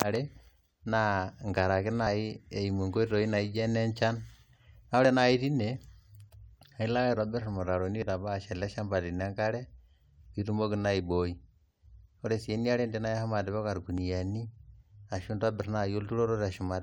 are naa ngaraki naa eimu nkoitoi naijo ne nchan, naa ore naii teine naa ilo ake aitobirr irmitaroni oitapaash ale lshamba lino inkare piitumoki naai aibooi, ore sii enaere teneaku ishomo atipika lkuniani ashu intobirr nai olturoto te shumata